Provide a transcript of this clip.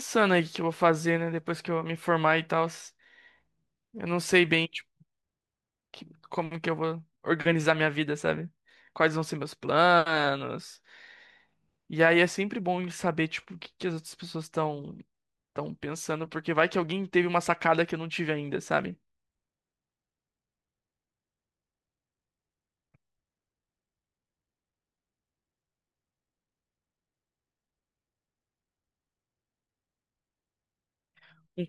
pensando aí o que eu vou fazer, né? Depois que eu me formar e tal. Eu não sei bem, tipo, que- como que eu vou organizar minha vida, sabe? Quais vão ser meus planos. E aí é sempre bom saber, tipo, o que que as outras pessoas estão estão pensando, porque vai que alguém teve uma sacada que eu não tive ainda, sabe? Um